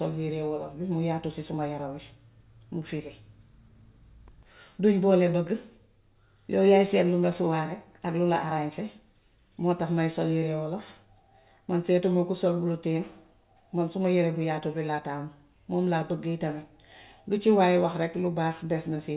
sol yi yëre olof yi mu yaatu si suma yaram wi, bum fiire. Duñ boolee bëgg yaw yaay seet li nga suwaa rekk ak lu la arañse mooy tax may sol yëre wolof. Man seetuma kuy xool lu la tëye, man suma yëre bu yaatu bi laa taamu. Moom laa bëgg yitam. Lu ci waay wax rekk lu baax des na ci